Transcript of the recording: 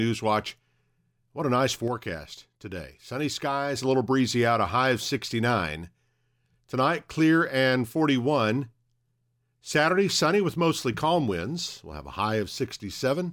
News Watch. What a nice forecast today. Sunny skies, a little breezy out, a high of 69. Tonight, clear and 41. Saturday, sunny with mostly calm winds. We'll have a high of 67.